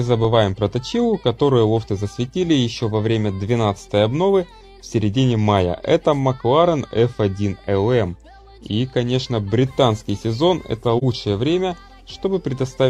забываем про тачилу, которую лофты засветили еще во время 12 обновы в середине мая. Это McLaren F1 LM. И конечно британский сезон это лучшее время, чтобы предоставить